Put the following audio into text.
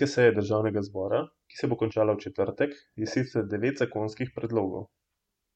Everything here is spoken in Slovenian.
seje državnega zbora, ki se bo končala v četrtek, je sicer devet zakonskih predlogov.